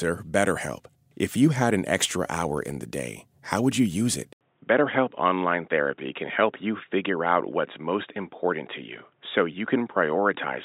BetterHelp. If you had an extra hour in the day, how would you use it? BetterHelp Online Therapy can help you figure out what's most important to you so you can prioritize